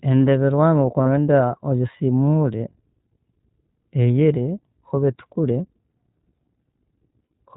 Endebirwaamu obu okuba noyenda ogisiimuure eyere oba etukure,